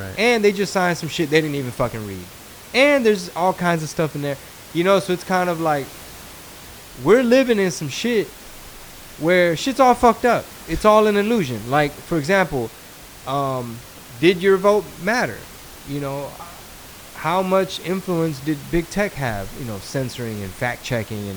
right. and they just signed some shit they didn't even fucking read. And there's all kinds of stuff in there, you know. So it's kind of like we're living in some shit where shit's all fucked up. It's all an illusion. Like for example, um, did your vote matter? you know, uh, how much influence did big tech have? You know, censoring and fact checking, and